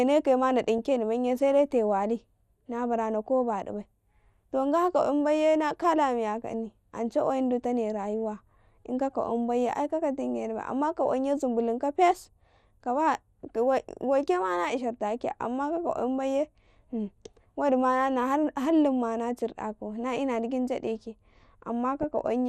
ndenekaye ma na dinkeni menye se dai tayi eyi wala ni na barano ko badd bai, to nga ka ka kwayim bai ye na kala iya ka ini ance kwayim dita ne rayuwa wa inka ko kwayim baiye kako tingino bai amma kako kwayim ye zumbulum ka fess, waike ma na isharta ke amma kako kwayim baiye har lim ma na cirda ko na ina digi njadde ke amma kako kwayim